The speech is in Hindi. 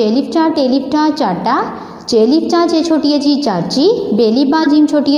चेलिफ चा टेलिफ चा चाटा चेलिप चाचे छोटिए जी चाची बेली बाजीम छोटिए